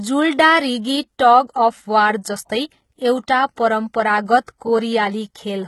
जुलडारिगी tug of war जस्तै एउटा परम्परागत कोरियाली खेल